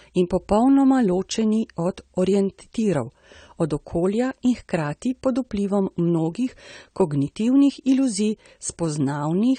in popolnoma ločeni od orientirov, od okolja in hkrati pod vplivom mnogih kognitivnih iluzij, spoznavnih